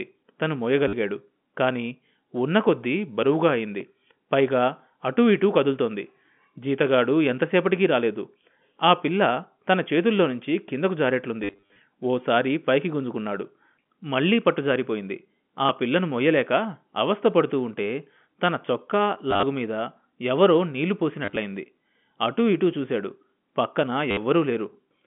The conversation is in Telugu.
తను మోయగలిగాడు కానీ ఉన్న కొద్దీ బరువుగా అయింది పైగా అటూ ఇటూ కదులుతోంది జీతగాడు ఎంతసేపటికి రాలేదు ఆ పిల్ల తన చేతుల్లో నుంచి కిందకు జారేట్లుంది ఓసారి పైకి గుంజుకున్నాడు మళ్లీ పట్టు జారిపోయింది ఆ పిల్లను మొయ్యలేక అవస్థపడుతూ ఉంటే తన చొక్కా లాగుమీద ఎవరో నీళ్లు పోసినట్లయింది అటూ ఇటూ చూశాడు పక్కన ఎవ్వరూ లేరు